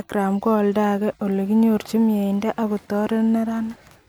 Instagram koaldoke koelekinyorchin mieindo akoyoreti nerenik